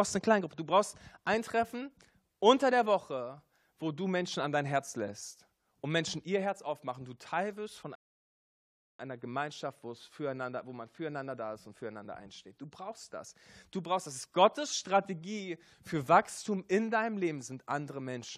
brauchst eine Kleingruppe. Du brauchst ein Treffen unter der Woche, wo du Menschen an dein Herz lässt und Menschen ihr Herz aufmachen. Du Teil wirst von einer Gemeinschaft, wo, es füreinander, wo man füreinander da ist und füreinander einsteht. Du brauchst das. Du brauchst das. das ist Gottes Strategie für Wachstum in deinem Leben sind andere Menschen.